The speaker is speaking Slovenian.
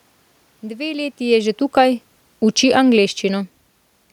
Dve leti je že tukaj, uči angleščino.